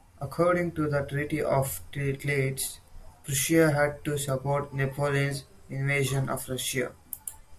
According to the Treaty of Tilsit, Prussia had to support Napoleon's invasion of Russia.